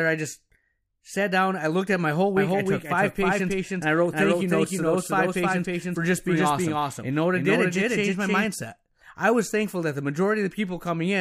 I just sat down, I looked at my whole week, I took five patients, and I wrote thank you notes to those five patients for just being awesome. And know what it did? It just changed my mindset. I was thankful that the majority of the people coming in